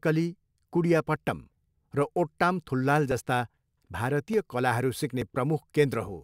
कुडियाट्टम र ओट्टामथुल्लाल जस्ता भारतीय कलाहरू सिक्ने प्रमुख केन्द्र हो,